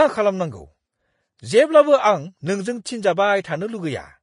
खालामनांगौ जेब्लाबो आं नोंजों थिनजाबाय थानो लुगैया।